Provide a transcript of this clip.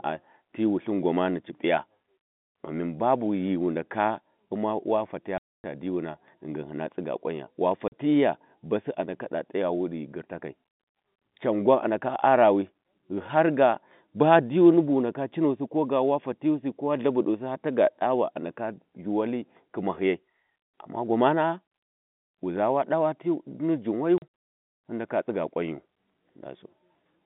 ti Wulthin gwamanai ci p’iya ghingin babu ghi wu ndaka uma wa tafiya ta diyuna ghingin hina tsigga ƙwanya wa fatiya basi ndaka t’ayawu ghi girtakai can gwau a ndaka arawi ghi har ga ba diyuni bu dawa cinusi koga wa fatigusi ko wa lthabusi haa taga dava a ndaka zhu wali khimahiyai amma gwamana’a wuʒa wa dawa ni tiji’u wayu hin ndaka tsigga kwanyu – lhast.